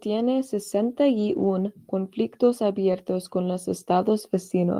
mantiene sesenta y un conflictos abiertos con los estados vecinos.